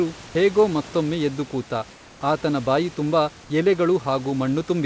ಹೇಗೋ ಮತ್ತೊಮ್ಮೆ ಎದ್ದು ಕೂತ, ಆತನ ಬಾಯಿ ತುಂಬಾ ಎಲೆಗಳು ಹಾಗೂ ಮಣ್ಣು